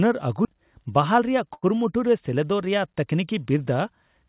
ᱦᱩᱱᱟᱹᱨ ᱟᱹᱜᱩᱭ ᱵᱟᱦᱟᱞ ᱨᱮᱭᱟᱜ ᱠᱩᱨᱩᱢᱩᱴᱩ ᱨᱮ ᱥᱮᱞᱮᱫᱚᱜ ᱨᱮᱭᱟᱜ ᱛᱟᱹᱠᱱᱤᱠᱤ ᱵᱤᱨᱫᱟᱹ